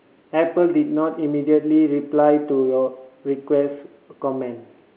apple did not immediately reply to your request a comment